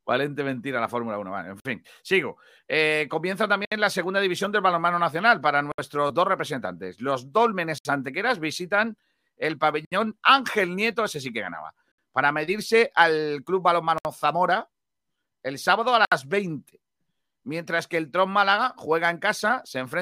Valente mentira la Fórmula 1. Vale, en fin, sigo. Eh, comienza también la segunda división del balonmano nacional para nuestros dos representantes. Los Dólmenes Antequeras visitan el pabellón Ángel Nieto, ese sí que ganaba para medirse al Club Balonmano Zamora el sábado a las 20. Mientras que el Tron Málaga juega en casa, se enfrenta